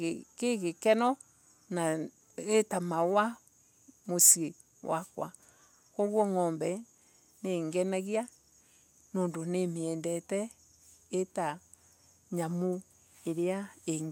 i gikeno na gi ta mau musii wakwa koguo ngombe ni ngenagia tondu nimiendete ita nyamu iria